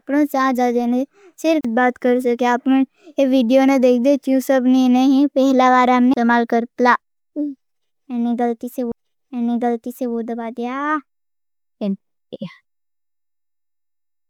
जाएं।